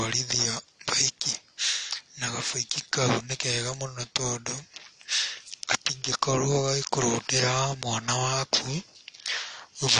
gũtwarithia mbaiki na gabaiki kau nĩ kega mũno tondũ gatingĩkorwo gagĩkũrũndĩra mwana waku. Thutha